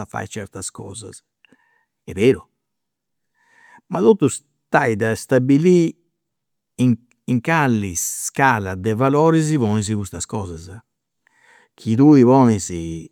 fai certas cosas. Est beru, ma totu stai a stabilì in in cali scala de valoris ponis custas cosas. Chi tui ponis